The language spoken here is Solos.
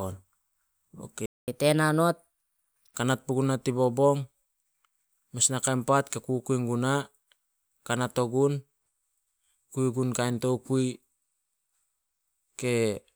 on. Ok, tena not, kanat puguna tin bobong. Mes nakai paat ke kukui guna. kanat ogun, kui gun kain tokui ke